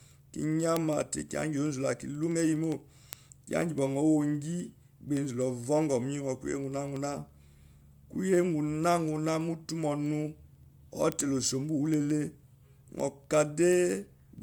kiya ma kaá kiya ngi onzu la kilungo iyemo kiya ngi bo nyo wo ngi ka enzu lu vongou mbeyiyo kuyi ngonana mutola unu ouzoute ioso mba uwu lele